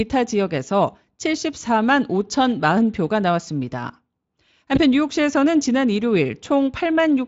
기타 지역에서 74만 5,040표가 나왔습니다. 한편 뉴욕시에서는 지난 일요일 총 8만